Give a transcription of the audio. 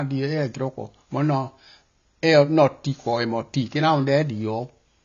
di-deh, eh se zorn :korn, 'de mor eh se ti :korn :eh :mor ti :daa me-: 'an mu deh-' di-dih 'o,